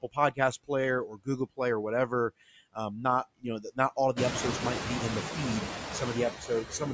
Podcast player or Google Play or whatever, um, not you know, the, not all of the episodes might be in the feed. Some of the episodes, some of